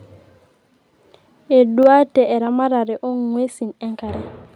eduate eramatare oonguesin enkare